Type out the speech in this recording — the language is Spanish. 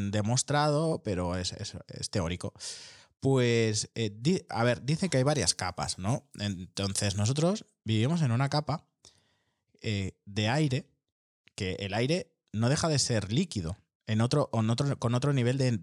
demostrado, pero es, es, teórico. Pues, eh, a ver, dice que hay varias capas, ¿no? Entonces, nosotros vivimos en una capa eh, de aire, que el aire no deja de ser líquido, en otro, otro, con otro nivel de,